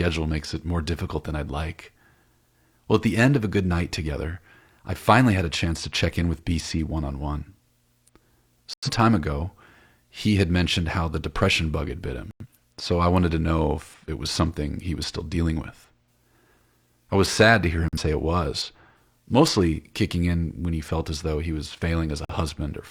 schedule makes it more difficult than I'd like. Well, at the end of a good night together, I finally had a chance to check in with BC one on one. Some time ago, he had mentioned how the depression bug had bit him, so I wanted to know if it was something he was still dealing with. I was sad to hear him say it was, mostly kicking in when he felt as though he was failing as a husband or